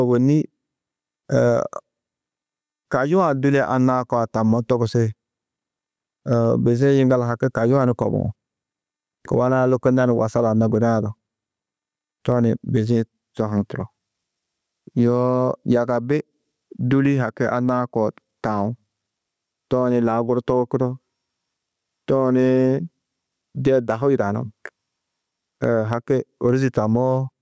ôwonni kayuã didi annaa kua tammó koo togusi, bizi-ĩ yiŋgallu haki kayuã ni kobuú, kuba nuã lôko nani wasaga, anna gudaa-ã du, to ni bizi-ĩ so hunu turo, yoo yagabi dûli haki annaa koo taú, tooni lau guru togurkudo, tooni de dahu yidanú, haki ôrozi tamoó